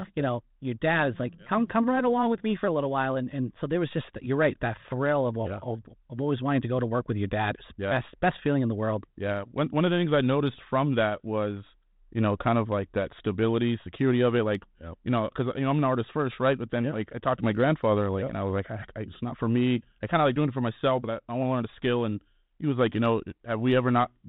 you know, your dad is like, yeah. come come right along with me for a little while, and and so there was just you're right that thrill of, of, of of always wanting to go to work with your dad. It's yeah. best best feeling in the world. Yeah. One one of the things I noticed from that was you know kind of like that stability, security of it. Like yep. you know because you know I'm an artist first, right? But then yep. like I talked to my grandfather, like, yep. and I was like, I, ah, I, it's not for me. I kind of like doing it for myself, but I, I want to learn a skill. And he was like, you know, have we ever not